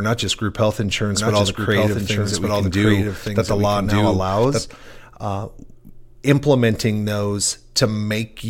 not just group health insurance, but all the creative things that we can do that the law now allows, uh, implementing those to make